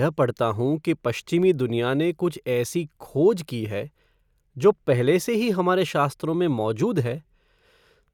पढ़ता हूँ कि पश्चिमी दुनिया ने कुछ ऐसी "खोज" की है जो पहले से ही हमारे शास्त्रों में मौजूद है,